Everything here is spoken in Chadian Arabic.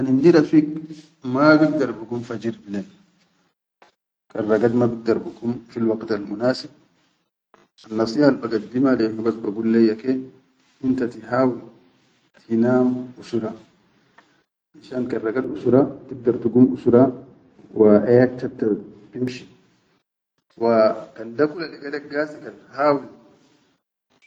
Kan indi rafig ma bigdar bigum fajir bilen, kan ragad ma bigdar bigum fil waqit al munasib annasihal bagaddima le hibas begul leyya ke inta tihawil tinam usura, ashan kan ragad usura tigdar tugum usura, wa ayak chatta bimshi, wa kan da kula liga lek gasi kan hawil